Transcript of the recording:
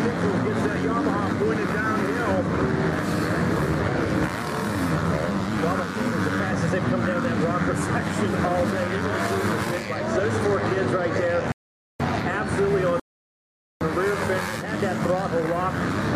Nichols gets that Yamaha pointed down. hit that throttle lock.